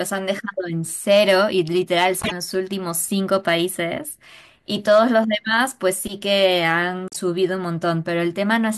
los han dejado en cero y literal son los últimos cinco países. Y todos los demás, pues sí que han subido un montón, pero el tema no es